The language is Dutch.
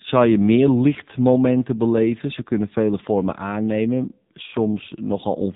zal je meer lichtmomenten beleven. Ze kunnen vele vormen aannemen, soms nogal